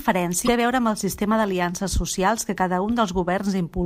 diferència té a veure amb el sistema d'aliances socials que cada un dels governs